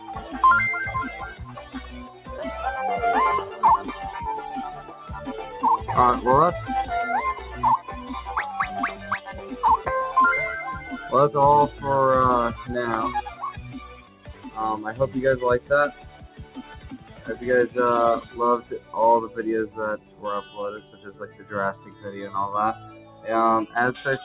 Alright, well that's... Well that's all for uh, now. Um, I hope you guys like that. If you guys uh, loved all the videos that were uploaded, such as like the Jurassic video and all that. Um, as I